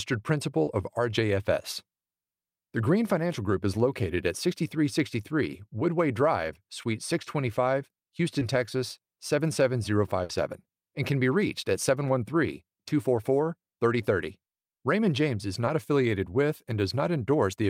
principal of RJFS. The Green Financial Group is located at 6363 Woodway Drive, Suite 625, Houston, Texas 77057, and can be reached at 713 244 3030. Raymond James is not affiliated with and does not endorse the